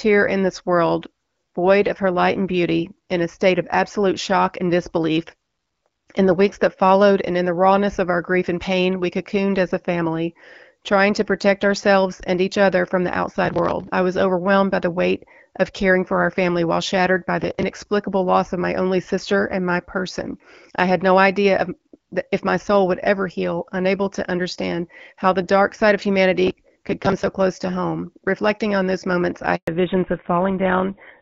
here in this world void of her light and beauty, in a state of absolute shock and disbelief. In the weeks that followed and in the rawness of our grief and pain, we cocooned as a family, trying to protect ourselves and each other from the outside world. I was overwhelmed by the weight of caring for our family while shattered by the inexplicable loss of my only sister and my person. I had no idea of if my soul would ever heal, unable to understand how the dark side of humanity could come so close to home. Reflecting on those moments, I have visions of falling down